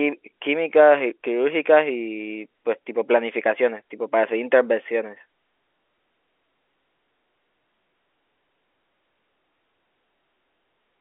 qui- químicas y quirúrgicas y pues tipo planificaciones, tipo para hacer intervenciones.